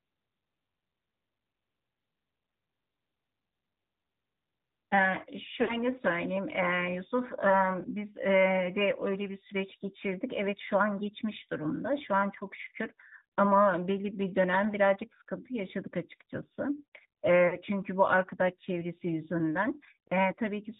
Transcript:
Ee, şöyle söyleyeyim ee, Yusuf, ee, biz ee, de öyle bir süreç geçirdik. Evet şu an geçmiş durumda. Şu an çok şükür ama belli bir dönem birazcık sıkıntı yaşadık açıkçası. Ee, çünkü bu arkadaş çevresi yüzünden. Ee, tabii ki